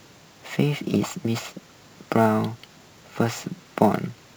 faith is Mister Brown's firstborn